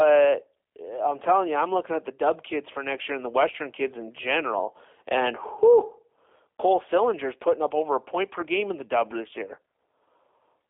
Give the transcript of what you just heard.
but uh, I'm telling you, I'm looking at the Dub kids for next year and the Western kids in general. And whoo, Cole Sillinger's putting up over a point per game in the Dub this year.